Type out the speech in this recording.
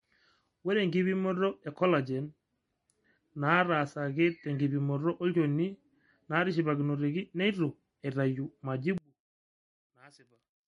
ore enkipimoto e collagen nataasaki tenkipimoto olchoni natishipakinoteki neitu etayu majibu naasipa.